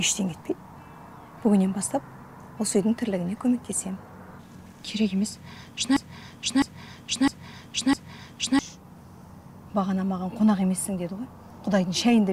ештеңе етпейді бүгіннен бастап осы үйдің тірлігіне көмектесемін керек емес шынар қойшы бағана маған қонақ емессің деді ғой құдайдың шәйін